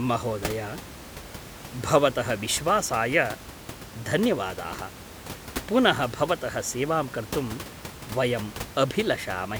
महोदय, भवतः विश्वासाय धन्यवादाः । पुनः भवतः सेवां कर्तुं वयं अभिलषामहे